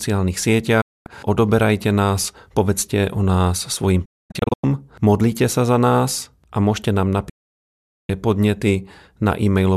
sociálnych sieťach, odoberajte nás, povedzte o nás svojim priateľom, modlite sa za nás a môžete nám podnety na e-mailovú